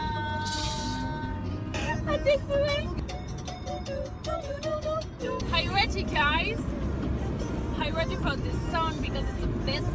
Are you ready guys? Are you ready for this song because it's the best,